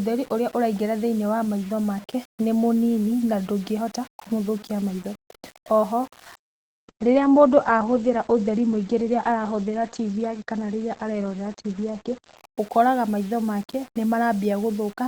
ũtheri ũrĩa ũraingĩra thĩiniĩ wa maitho make nĩ mũnini na ndũngĩhota kũmũthũkia maitho. Oho, rĩrĩa mũndũ ahũthĩra ũtheri mũingĩ rĩrĩa arahũthĩra TV yake kana rĩrĩa arerorera TV yake, ũkoraga maitho make nĩmarambia gũthũka